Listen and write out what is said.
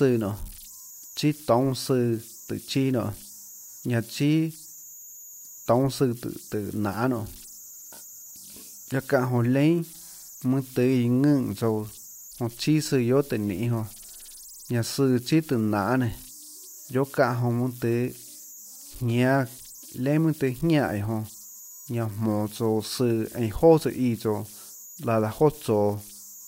nionê chíà toúnâ søã tùhå chiâ nionê ñanã chíà toúnâ søã tùhå tùhå nanê nonê guiaâ çáhã jonã leínà mønâ tøê iã ðønè tsouã jonã chíà søã guiohà tùhå ninê jonã ñanã søã chíà tùhå nanê nénå guiohà çánhã jonã mønâ tøê jñáâ leínà mønâ tøê jñaè iã jonã ñanã uã jmoå tsouã søã einã joà tsøã íã tsouã laã daã joà tsoå